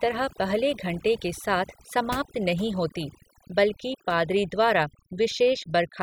तरह पहले घंटे के साथ समाप्त नहीं होती, बल्कि पादरी द्वारा विशेष